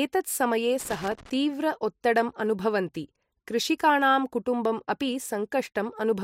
एतद् समये सः तीव्र ओत्तडम् अनुभवन्ति कृषिकाणां कुटुम्बम् अपि संकष्टम् अनुभवन्ति